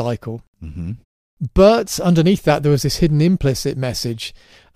cycle. Mm-hmm. But underneath that, there was this hidden implicit message,